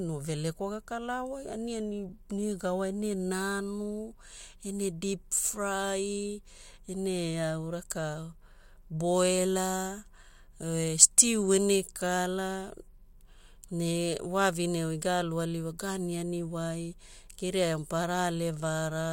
no velekwa gakalaawai, aniani negawa ene nanu, ene deep- fry, ene eau rakau boela e stew ene kala ne wavavine oi gaalu aliwai, gaanianiwai, geria eau maparara aalevara,